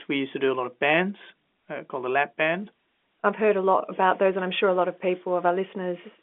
we used to do a lot of bands uh, called the lap band. I've heard a lot about those, and I'm sure a lot of people of our listeners